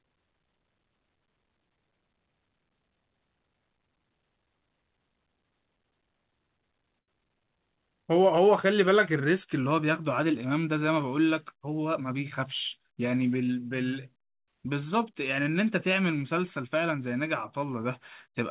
هو هو خلي بالك الريسك اللي هو بياخده عادل امام ده زي ما بقول لك هو ما بيخافش يعني بال... بال... بالظبط يعني ان انت تعمل مسلسل فعلا زي ناجي عطا الله ده تبقى